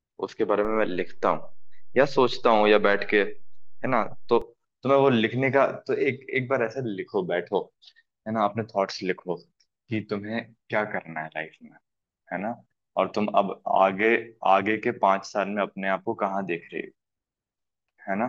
उसके बारे में मैं लिखता हूँ या सोचता हूँ या बैठ के है ना तो तुम्हें वो लिखने का तो एक एक बार ऐसे लिखो बैठो है ना अपने थॉट्स लिखो कि तुम्हें क्या करना है लाइफ में है ना और तुम अब आगे आगे के पांच साल में अपने आप को कहाँ देख रहे हो है ना